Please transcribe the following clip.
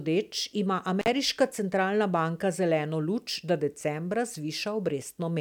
sodeč, ima ameriška centralna banka zeleno luč, da decembra zviša obrestno